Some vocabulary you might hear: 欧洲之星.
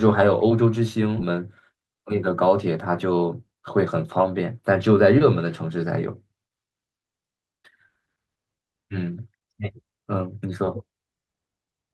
洲还有欧洲之星，们那个高铁，它就会很方便，但只有在热门的城市才有。嗯哎嗯，你说，